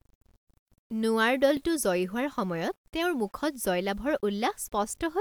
নোৱাৰ দলটো জয়ী হোৱাৰ সময়ত তেওঁৰ মুখত জয়লাভৰ উল্লাস স্পষ্ট